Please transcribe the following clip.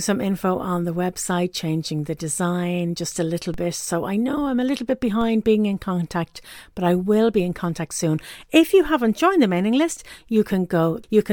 some info on the website, changing the design just a little bit. So I know I'm a little bit behind being in contact, but I will be in contact soon. If you haven't joined the mailing list, you can go you can